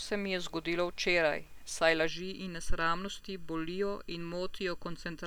se mi je zgodilo včeraj, saj laži in nesramnosti bolijo in motijo